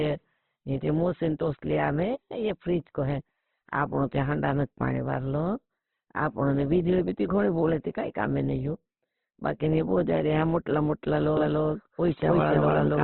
इंचे मोशीन तोस्टली आवे, ये फ्रीज कोई, आपनों ते हंडाने पानी वार्लो, आपनों ने वीजले भी थी कहने बोले थी। काई क।